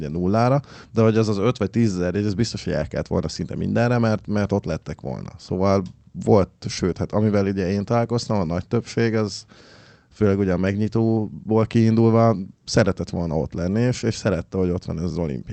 ugye nullára, de hogy az az 5 vagy 10 ezer ez biztos, hogy el kellett volna szinte mindenre, mert, mert ott lettek volna. Szóval volt, sőt, hát amivel ugye én találkoztam, a nagy többség az főleg ugye a megnyitóból kiindulva szeretett volna ott lenni, és, és szerette, hogy ott van ez az olimpia.